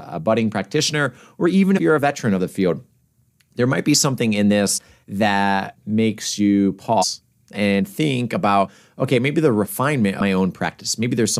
a budding practitioner, or even you're a veteran of the field, there might be something in this that makes you pause and think about okay, maybe the refinement of my own practice. Maybe there's